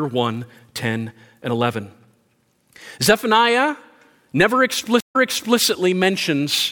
1, 10 and 11. Zephaniah never explicitly mentions